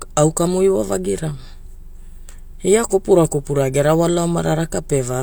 au kamu iwavagira. Ia kopura kopura gera wala omara raka pe